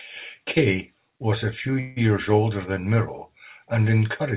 Kaye was a few years older than Mirrow and encouraged